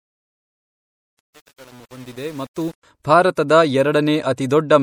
ಅನೇಕ ಮ್ಯಾಂಗ್ರೋವ್ ಪ್ರಭೇದಗಳನ್ನು ಹೊಂದಿದೆ ಮತ್ತು ಭಾರತದ ಎರಡನೇ ಅತಿದೊಡ್ಡ